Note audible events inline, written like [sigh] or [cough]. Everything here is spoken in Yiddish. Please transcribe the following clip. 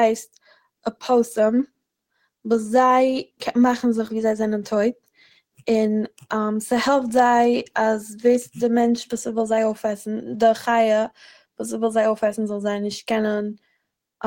ס'הייסט פאסאם, וואס זיי קע [hesitation] מאכן זיך ווי זיי זענען טויט און [hesitation] ס'העלפט זיי אז ווער ס'איז דער מענטש וואס ס'וויל זיי אויפעסן [hesitation] דער חי' וואס ס'וויל זיי אויפעסן, זאל זיי נישט קענען